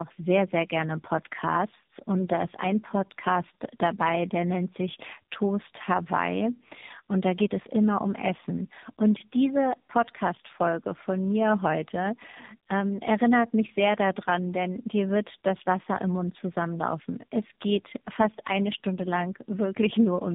auch sehr, sehr gerne Podcasts und da ist ein Podcast dabei, der nennt sich Toast Hawaii und da geht es immer um Essen. Und diese Podcast-Folge von mir heute ähm, erinnert mich sehr daran, denn dir wird das Wasser im Mund zusammenlaufen. Es geht fast eine Stunde lang wirklich nur